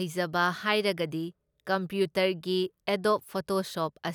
ꯍꯩꯖꯕ ꯍꯥꯏꯔꯒꯗꯤ ꯀꯝꯄ꯭ꯌꯨꯇꯔꯒꯤ ꯑꯦꯗꯣꯞ ꯐꯣꯇꯣꯁꯣꯞ